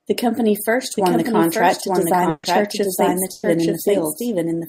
The company first won the contract to design the church of Saint Stephen-in-the-Fields.